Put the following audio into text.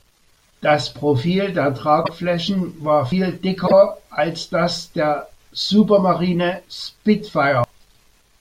Das Profil der Tragflächen war viel dicker als das der Supermarine Spitfire.